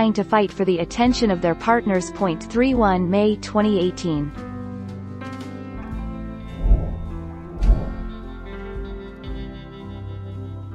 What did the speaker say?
to fight for the attention of their partners. 31 May 2018